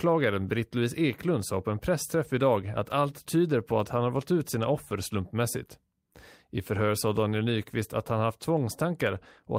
åklagaren Britt-Louise Eklund sa på en pressträff idag att allt tyder på att han har valt ut sina offer slumpmässigt. I förhör sa Daniel Nyqvist att han haft tvångstankar och